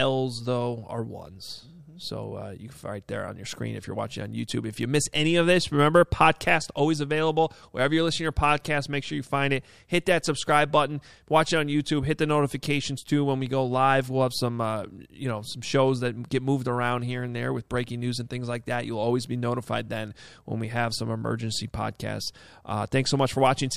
L's, though, are ones. So uh, you can right there on your screen if you're watching on YouTube. If you miss any of this, remember podcast always available wherever you're listening to your podcast. Make sure you find it. Hit that subscribe button. Watch it on YouTube. Hit the notifications too when we go live. We'll have some uh, you know some shows that get moved around here and there with breaking news and things like that. You'll always be notified then when we have some emergency podcasts. Uh, thanks so much for watching